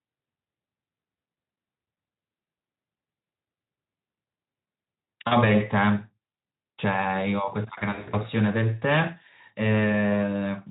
Vabbè, il tempo. Cioè, io ho questa grande passione del tè, eh,